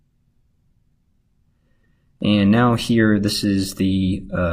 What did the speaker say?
And now here, this is the uh,